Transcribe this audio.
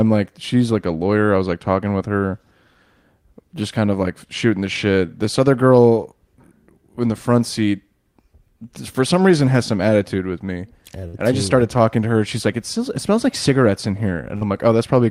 I'm like she's like a lawyer. I was like talking with her, just kind of like shooting the shit. This other girl in the front seat, for some reason, has some attitude with me. Attitude. And I just started talking to her. She's like, it, still, it smells like cigarettes in here. And I'm like, oh, that's probably